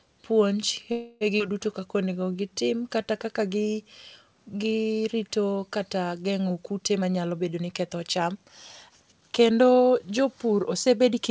puonj e gigo duto kaka onego gitim kata kaka girito kata geng'o kute manyalo bedo ni ketho cham. Kendo jopur osebed